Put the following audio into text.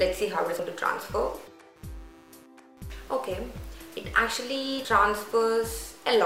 Let's see how it's going to transfer. Okay, it actually transfers a